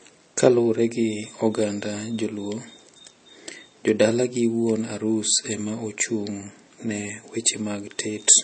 Kaluwore gi oganda joluo, jodala gi wuon arus ema ochung`ne weche mag tet.